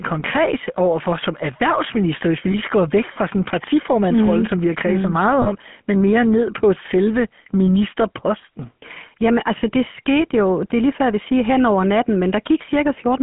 konkret overfor som erhvervsminister, hvis vi lige skal gå væk fra sådan partiformandsrollen, mm. som vi har kredset mm. meget om, men mere ned på selve ministerposten? Jamen altså, det skete jo, det er lige før jeg vil sige hen over natten, men der gik cirka 14